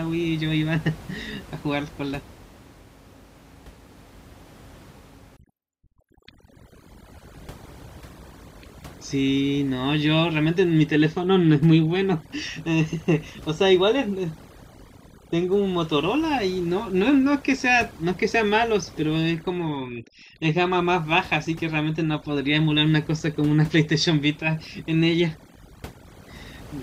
la Wii y yo iba a jugar con la. Sí, no, yo realmente mi teléfono no es muy bueno. O sea, igual es. Tengo un Motorola y no, no, no es que sea, no es que sean malos, pero es como, mm, es gama más baja, así que realmente no podría emular una cosa como una PlayStation Vita en ella.